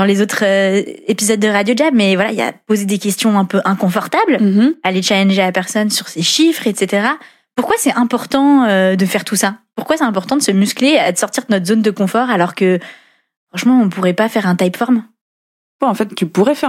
les autres euh, épisodes de Radio Jab, mais voilà, il y a poser des questions un peu inconfortables, mm-hmm. aller challenger la personne sur ses chiffres, etc. Pourquoi c'est important euh, de faire tout ça Pourquoi c'est important de se muscler, de sortir de notre zone de confort alors que franchement on pourrait pas faire un type form En fait, tu pourrais faire